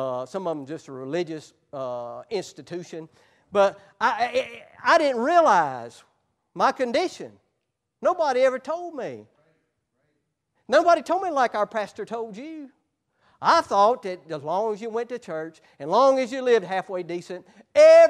Uh, some of them just a religious uh, institution. But I, I, I didn't realize my condition. Nobody ever told me. Nobody told me like our pastor told you. I thought that as long as you went to church, and long as you lived halfway decent,